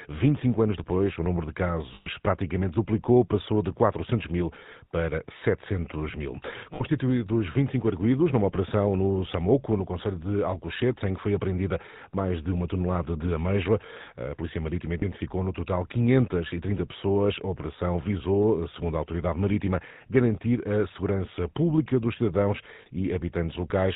25 anos depois, o número de casos praticamente duplicou, passou de 400 mil para 700 mil. Constituídos 25 arguídos numa operação no Samoco, no Conselho de Alcochete, em que foi apreendida mais de uma tonelada de amêijoa, a Polícia Marítima identificou no total 530 pessoas. A operação visou, segundo a autoridade marítima, garantir a segurança pública dos cidadãos e habitantes locais,